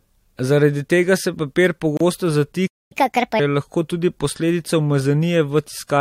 Zaradi tega se papir pogosto zatika, kar pa je lahko tudi posledica umazanije v